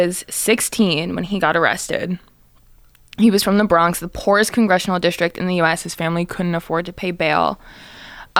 was 16 when he got arrested. He was from the Bronx, the poorest congressional district in the U.S. His family couldn't afford to pay bail.